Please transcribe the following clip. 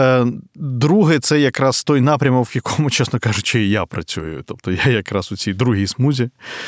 е, друге, це якраз той напрямок, в якому, чесно кажучи, і я працюю. Тобто я якраз у цій другій смузі.